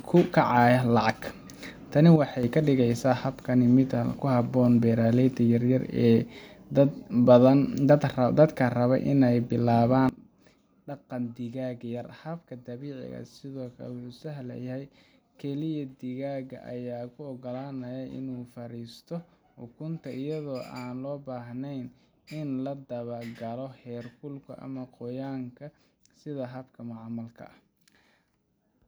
ku kacaya lacag. Tani waxay ka dhigeysaa habkan mid u habboon beeraleyda yaryar ama dadka raba inay bilaabaan dhaqan digaag yar. Habka dabiiciga ah sidoo kale wuu sahlan yahay—kaliya digaadda ayaa loo oggolaanayaa inay fariisato ukunta, iyadoo aan loo baahnayn in la daba galo heerkulka ama qoyaanka sida habka macmalka ah.